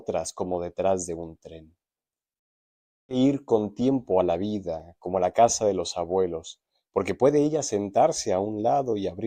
otras como detrás de un tren. que ir con tiempo a la vida, como a la casa de los abuelos, porque puede ella sentarse a un lado y abrir